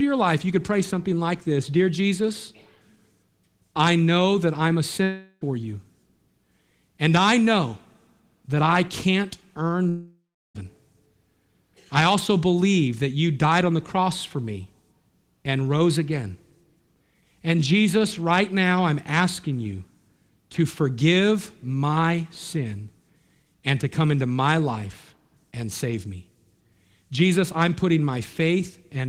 your life, you could pray something like this Dear Jesus, I know that I'm a sinner before you, and I know that I can't earn heaven. I also believe that you died on the cross for me and rose again. And Jesus, right now, I'm asking you to forgive my sin and to come into my life and save me. Jesus, I'm putting my faith and